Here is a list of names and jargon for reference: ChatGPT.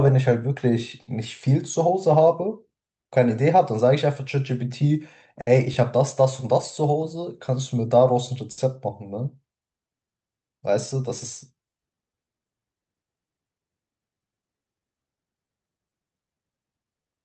wenn ich halt wirklich nicht viel zu Hause habe, keine Idee habe, dann sage ich einfach ChatGPT, ey, ich habe das, das und das zu Hause, kannst du mir daraus ein Rezept machen, ne? Weißt du, das ist.